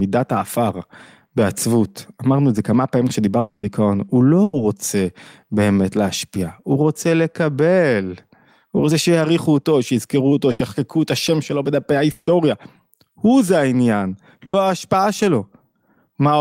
העפר, בעצבות, אמרנו את זה כמה פעמים כשדיברנו דיכאון, הוא לא רוצה באמת להשפיע, הוא רוצה לקבל. הוא רוצה שיעריכו אותו, שיזכרו אותו, שיחקקו את השם שלו בדפי ההיסטוריה. הוא זה העניין, לא ההשפעה שלו. מה